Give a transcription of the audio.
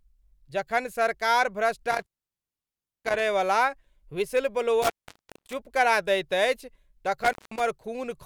जखन सरकार भ्रष्टाचार करयवला व्हिसलब्लोअर चुप करा दैत अछि तखन हमर खून